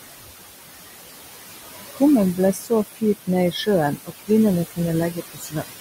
Kummen ble så firt ned i sjøen, og kvinnene kunne legge på svøm.